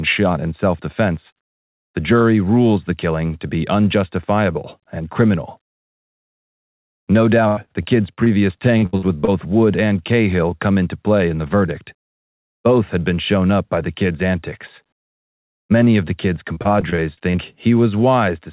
shot in self defense, the jury rules the killing to be unjustifiable and criminal. No doubt, the kid's previous tangles with both Wood and Cahill come into play in the verdict. Both had been shown up by the kid's antics. Many of the kid's compadres think he was wise to